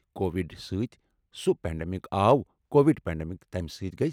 covid سۭتۍ سُہ pandemic آو کووِڈ پینٛڈَمِک تمہِ سۭتۍ گٔے